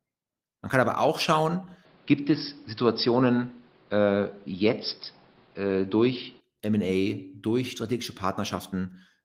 Man kann aber auch schauen, gibt es Situationen äh, jetzt äh, durch MA, durch strategische Partnerschaften,